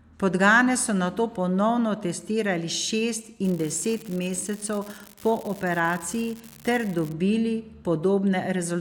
Podgane so nato ponovno testirali šest in deset mesecev po operaciji ter dobili podobne